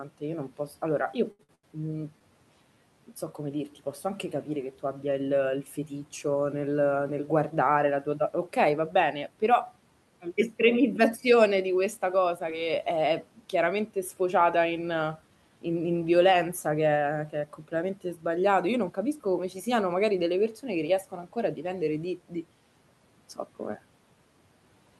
Io non posso. Allora, io mh, non so come dirti, posso anche capire che tu abbia il, il feticcio nel, nel guardare la tua. do- Ok, va bene, però l'estremizzazione di questa cosa che è chiaramente sfociata in. in- in violenza che è, che è completamente sbagliato. Io non capisco come ci siano magari delle persone che riescono ancora a difendere di, di- non so come.